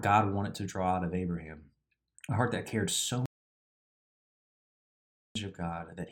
God wanted to draw out of Abraham a heart that cared so image of God that